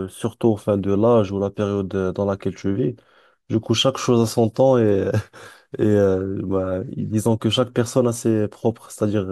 surtout enfin, de l'âge ou la période euh, dans laquelle tu vis. Du coup, chaque chose a son temps et, et euh, bah, disons que chaque personne a ses propres, c'est-à-dire